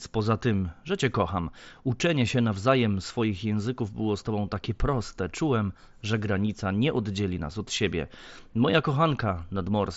poza tym, że cię kocham. Uczenie się nawzajem swoich języków było z tobą takie proste. Czułem, że granica nie oddzieli nas od siebie. Moja kochanka nadmorska,